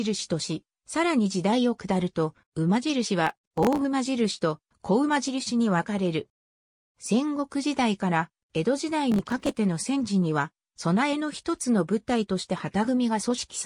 印とし、さらに時代を下ると、馬印は大馬印と小馬印に分かれる。戦国時代から江戸時代にかけての戦時には、備えの一つの部隊として旗組が組織さ